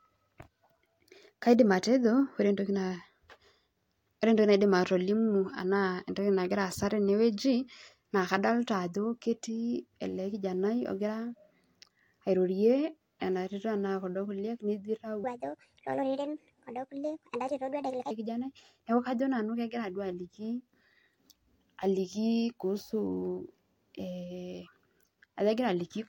kaidim atejo naa naidim atolimu anaa nagira aasa teneweji naa kadolta ajoo ketii ele kijanai ogira airorie ena tito anaa kulo kuliek nijo ilau ajo loororen kulo kuliek? enda tito ooo elde likai kijanai neaku ajoo nanu egira duo aliki kuhusu